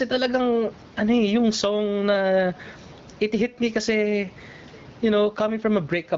talagang ano eh, yung song na it hit me kasi you know, coming from a breakup